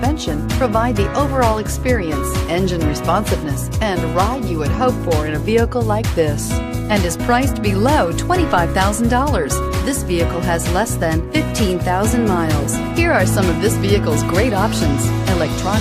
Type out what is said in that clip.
suspension provide the overall experience, engine responsiveness, and ride you would hope for in a vehicle like this and is priced below $25,000. This vehicle has less than 15,000 miles. Here are some of this vehicle's great options. Electronic